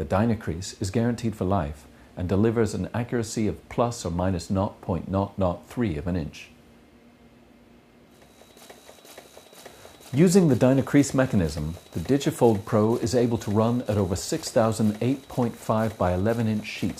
The Dynacrease is guaranteed for life and delivers an accuracy of plus or minus 0.003 of an inch. Using the Dynacrease mechanism, the Digifold Pro is able to run at over 6,008.5 by 11 inch sheets